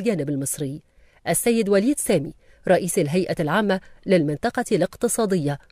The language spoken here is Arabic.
الجانب المصري السيد وليد سامي رئيس الهيئة العامة للمنطقة الاقتصادية